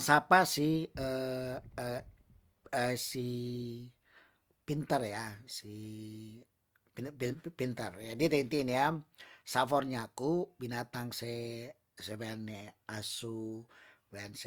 sapa si pinter ya si pinter, di edit nanti ini yaa safonnyaku binatang se sewene asu, wense